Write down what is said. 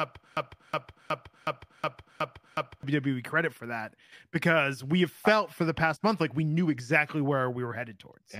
up WWE credit for that because we have felt for the past month like we knew exactly where we were headed towards.